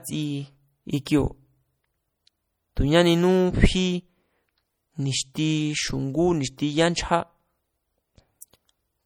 ngátsi ikioo̱, tu̱ ñáninú fí ni̱xti xungú ni̱xti yánchjá,